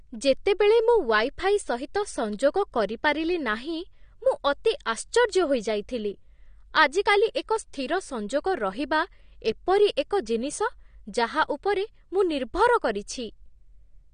ଯେତେବେଳେ ମୁଁ ୱାଇଫାଇ ସହିତ ସଂଯୋଗ କରିପାରିଲି ନାହିଁ, ମୁଁ ଅତି ଆଶ୍ଚର୍ଯ୍ୟ ହୋଇଯାଇଥିଲି। ଆଜିକାଲି, ଏକ ସ୍ଥିର ସଂଯୋଗ ରହିବା ଏପରି ଏକ ଜିନିଷ ଯାହା ଉପରେ ମୁଁ ନିର୍ଭର କରିଛି।